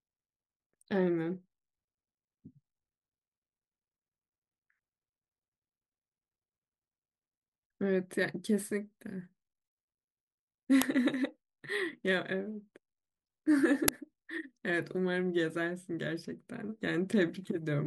Aynen. Evet ya kesinlikle. Ya evet. Evet umarım gezersin gerçekten. Yani tebrik ediyorum